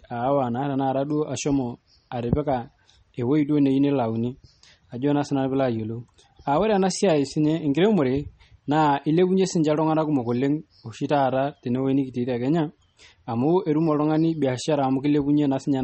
atipika ewueji neyieu duo nelo aunie ore enasiai enkiremore eilepunye sininye iltung'ana kumok oleng teene wueji nikitii tee Kenya amu etum oltung'ani biashara amu kilepunye ena